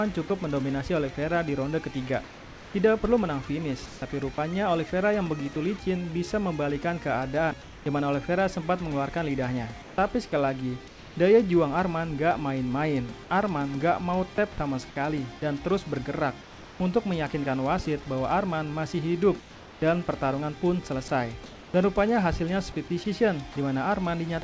cukup mendominasi Oliveira di ronde ketiga. Tidak perlu menang finish, tapi rupanya Oliveira yang begitu licin bisa membalikan keadaan, di mana Oliveira sempat mengeluarkan lidahnya. Tapi sekali lagi, daya juang Arman gak main-main. Arman gak mau tap sama sekali dan terus bergerak untuk meyakinkan wasit bahwa Arman masih hidup dan pertarungan pun selesai. Dan rupanya hasilnya split decision, di mana Arman dinyatakan